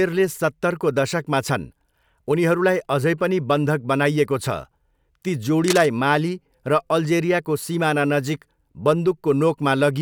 उमेरले सत्तरको दशकमा छन्, उनीहरूलाई अझै पनि बन्धक बनाइएको छ, ती जोडीलाई माली र अल्जेरियाको सिमानानजिक बन्दुकको नोकमा